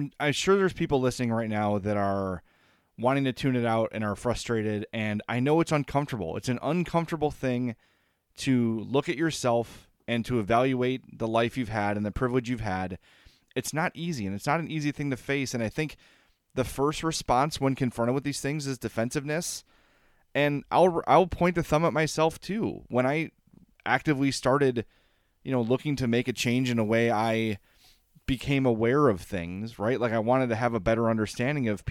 i'm sure there's people listening right now that are wanting to tune it out and are frustrated and i know it's uncomfortable it's an uncomfortable thing to look at yourself and to evaluate the life you've had and the privilege you've had it's not easy and it's not an easy thing to face and i think the first response when confronted with these things is defensiveness. And I'll I'll point the thumb at myself too when I actively started, you know, looking to make a change in a way I became aware of things, right? Like I wanted to have a better understanding of